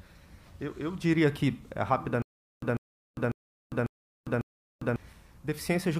Eu, eu diria que, é, rapidamente, Deficiências de